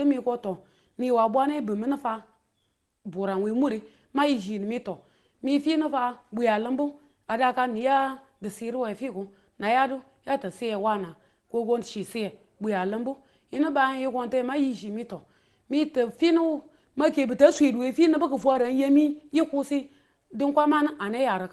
ne ko ni wa bwane bun mini ga burang we mure ma yichi mi mi finu fa bwiyu a limbu a dakan ni ya disiru we fiko, nang yadu yati siye wane ko ko ti siye ko bwiyu a limbu yinu mang yi chimi mang ti finu mang kebu ta sweduwe fi nibu ki fwaran yami yi kusi din kwamanu ane ya